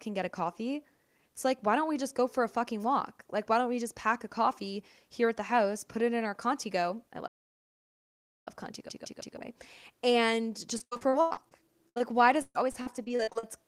and get a coffee? It's like, why don't we just go for a fucking walk? Like, why don't we just pack a coffee here at the house, put it in our Contigo? I love Contigos, way, and just go for a walk. Like, why does it always have to be like, let's